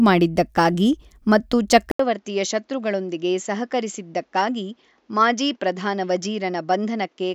ಉಂಟುಮಾಡಿದ್ದಕ್ಕಾಗಿ ಮತ್ತು ಚಕ್ರವರ್ತಿಯ ಶತ್ರುಗಳೊಂದಿಗೆ ಸಹಕರಿಸಿದ್ದಕ್ಕಾಗಿ ಮಾಜಿ ಪ್ರಧಾನ ವಜೀರನ ಬಂಧನಕ್ಕೆ